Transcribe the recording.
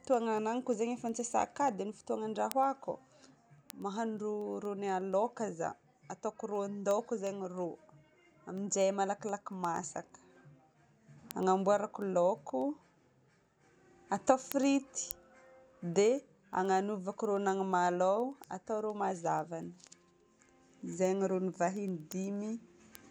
fotoagna agnanako zegny efa antsasakadiny fotoagna andrahoako, mahandro rogna laoko zaho. Ataoko ron-daoko zegny ny rô, aminjay malakilaky masaka. Agnamboarako laoko atao frity dia agnanovako ron'agnamalaho atao ro mazavany. Zay ny ron'ny vahiny dimy